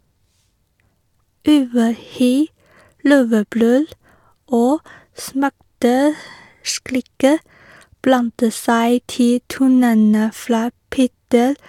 Ulvehyl, løvebrøl og smerteskrik blandet seg til tonene fra "Peter